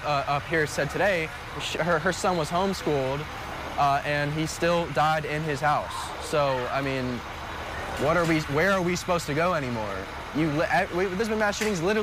uh, up here said today, she, her, her son was homeschooled, uh, and he still died in his house. So, I mean, what are we, where are we supposed to go anymore? You, there's been mass shootings literally